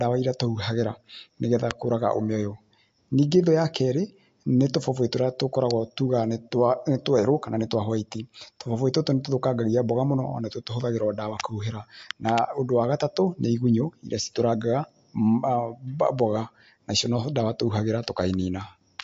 ndawa iria tũhuhagĩra nĩ getha kũũraga ũme ũyũ. Ningĩ thũ ya kerĩ, nĩ tũbũbũĩ tũrĩa tũkoragwo tugaga nĩ twerũ kana nĩ twa white. Tũbũbũĩ tũtũ nĩ tũthũkangagia mboga mũno,o na tu tũhũthagĩrwo ndawa kũhuhĩra. Ũndũ wa gatatũ nĩ igunyũ iria citũrangaga mboga nacio no ndawa tũhuhagĩra tũkainina.